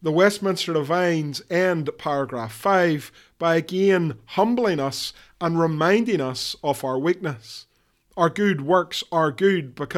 the Westminster Divines end paragraph 5 by again humbling us and reminding us of our weakness. Our good works are good because